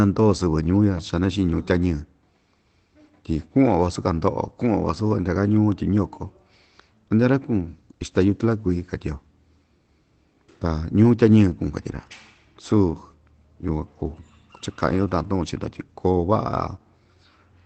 inandoo sɨvɨ ñuu ya chanañi‑chi ñuu tyañɨɨ tyi ku'un‑yo vasu kahndo'o ku'un‑yo vasu andyaka ñuu ityi ñiyoko andya ra‑kuun ixtayutla kui katyio ta ñuu tyañɨɨ kuun katyi‑ra suu yukuan kuu cha ka'in uta'an tu'un chi'i‑ndo tyi koo va'a